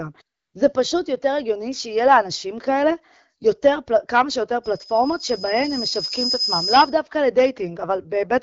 זה פשוט יותר הגיוני שיהיה לאנשים כאלה יותר, כמה שיותר פלטפורמות שבהן הם משווקים את עצמם, לאו דווקא לדייטינג, אבל בהיבט